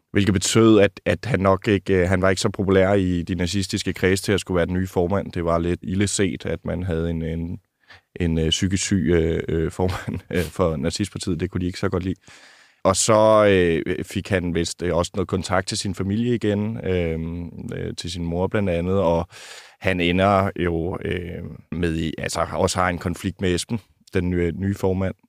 hvilket betød, at, at han nok ikke øh, han var ikke så populær i de nazistiske kreds til at skulle være den nye formand. Det var lidt ille set, at man havde en, en, en øh, psykisk syg øh, øh, formand øh, for nazistpartiet. Det kunne de ikke så godt lide. Og så øh, fik han vist øh, også noget kontakt til sin familie igen, øh, øh, til sin mor blandt andet, og han ender jo øh, med, altså også har en konflikt med Esben, den nye, nye formand,